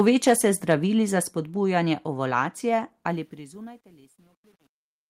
Poveča se z zdravili za spodbujanje ovulacije ali pri zunajtelesni oploditvi.